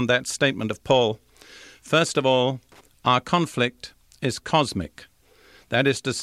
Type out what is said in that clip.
that statement of Paul. First of all, our conflict is cosmic. That is to